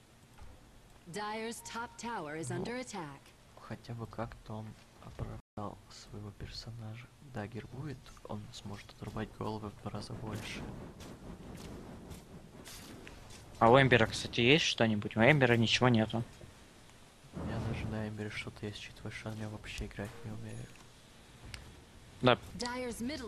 хотя бы как-то он оправдал своего персонажа. Дагер будет, он сможет отрубать головы в два раза больше. А у Эмбера, кстати, есть что-нибудь? У Эмбера ничего нету. У даже на Эмбере что-то есть, учитывая, что я вообще играть не умею. Да.